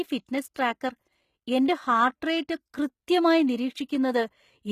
fitness tracker എന്‍റെ heart rate കൃത്യമായി നിരീക്ഷിക്കുന്നത്